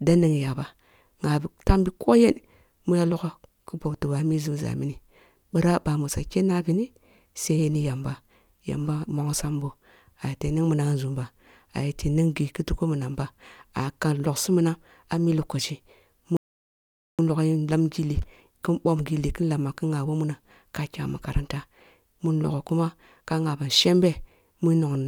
da ning yaba nha bi tang bi ko yen muya logho ki pag dobo ah mi nzumza mini bira ba mu sa kenna ah bini sain, yamba-yamba nbongsam bo ayete ning minam ah nzum ba ayete ning ghi ki tuku minam ba aya ka logsi minam ah mih lokoshi mun logham nlam gillih kin bom gilli kin lama kin ngha bi woh munam ka kya makaranta mun logho kum ka ngha bam shembo kin nongai